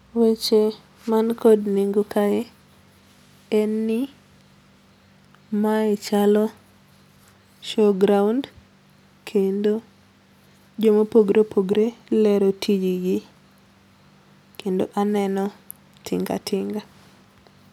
Weche man kod nengo kae en ni mae chalo show ground kendo joma opogore opogore lero tijgi kendo aneno tinga tinga